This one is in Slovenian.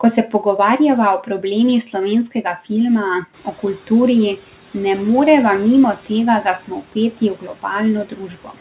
Ko se pogovarjava o problemih slovenskega filma, o kulturi, ne moreva mimo tega, da smo vpeti v globalno družbo.